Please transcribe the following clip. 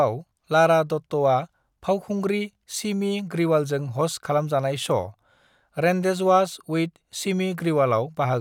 Lara दत्ताआ फावखुंग्रि सिमी ग्रिवालजों ह'स्ट खालामजानाय श' 'रेंडेजवास विथ सिमी ग्रिवाल'आव